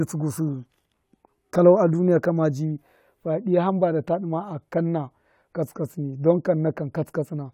gu su kalau a duniya kame ji fa dṫya hamba da ta dṫma a kanna katsṫ katsṫni don kanna kan katsṫ katsṫna